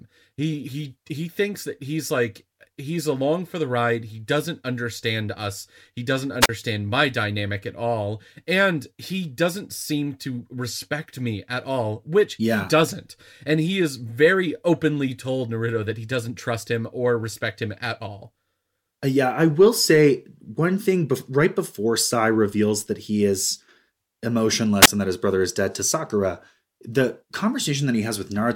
He he he thinks that he's like he's along for the ride. He doesn't understand us. He doesn't understand my dynamic at all. And he doesn't seem to respect me at all, which yeah. he doesn't. And he is very openly told Naruto that he doesn't trust him or respect him at all. Uh, yeah, I will say one thing be- right before Sai reveals that he is emotionless and that his brother is dead to Sakura the conversation that he has with Naruto,